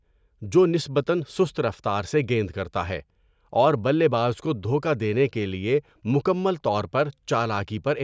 جو نسبتاً سست رفتار سے گیند کرتا ہے اور بلے باز کو دھوکہ دینے کے لیے مکمل طور پر چالاکی پر